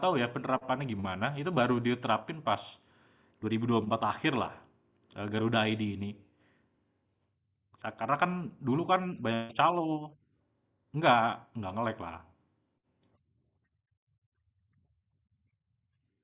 tahu ya penerapannya gimana. Itu baru diterapin pas 2024 akhir lah eh, Garuda ID ini. Nah, karena kan dulu kan banyak calo. Enggak, enggak nge-lag lah.